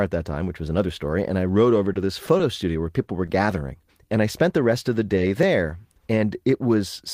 at that time, which was another story. And I rode over to this photo studio where people were gathering. And I spent the rest of the day there. And it was